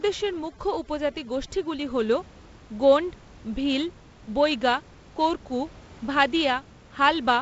মুখ্য উপজাতি গোষ্ঠীগুলি হল গোণ্ড, ভিল, বৈগা, কোরকু, ভাদিয়া, হালবা,